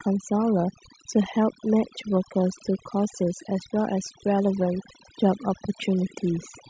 counsellor to help match workers to courses as well as relevant job opportunities